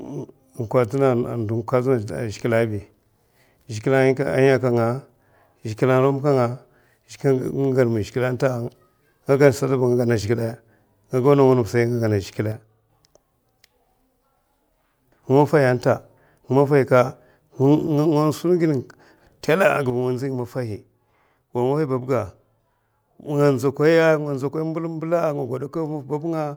Ing kwa dzina a zhiwe bi zhik le an yaka nga zhikle a ramka nga nga ganma a zhiklu ata nga go nawa nawaba sai nga gana zhikle nga maffaiya ta nga maffai nga sun gid nga tela’a, a giu in nzi nga a nga maffai, wa maffai babga nga nzakwa mbil mbila’a, nga gadakwan